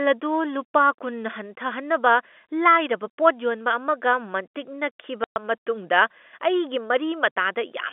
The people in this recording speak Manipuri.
ꯑꯗꯨ ꯂꯨꯄꯥ ꯀꯨꯟ ꯍꯟꯊꯍꯟꯅꯕ ꯂꯥꯏꯔꯕ ꯄꯣꯠ ꯌꯣꯟꯕ ꯑꯃꯒ ꯃꯟꯇꯤꯛꯅꯈꯤꯕ ꯃꯇꯨꯡꯗ ꯑꯩꯒꯤ ꯃꯔꯤ ꯃꯇꯥꯗ ꯌꯥꯝꯅ